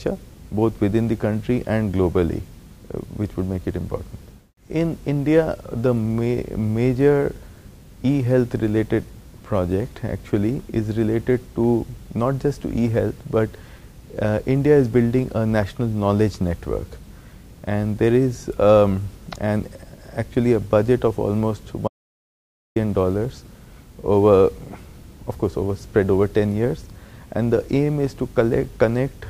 both within the country and globally uh, which would make it important. In India the ma major e-health related project actually is related to not just to e-health but uh, India is building a national knowledge network and there is um, and actually a budget of almost billion dollars over of course over spread over 10 years and the aim is to collect connect